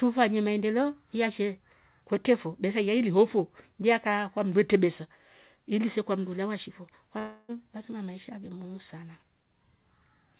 Tuvanye maendelo yashe kwetefo besa yeilivofo jakaa kwa mrwete besa ilizoko kwa mndulewa shifo lazima maisha memmung sana